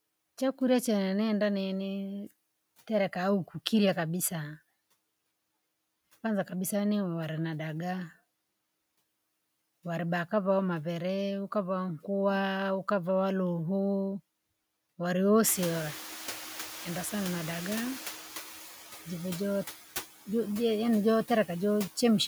Chakurya cha nenenda nini tereka uku kukirya kabisa, kwanza kabisa yaani ware na dagaa, ware bakava oma veere ukava, ukava nkuwa ukava valuhu, wari wosi wula, enda sana na dagaa, jive jo- jila yaani jotaraka jochemsha